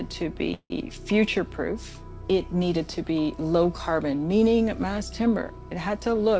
to be future proof. It needed to be low carbon, meaning mass timber. It had to look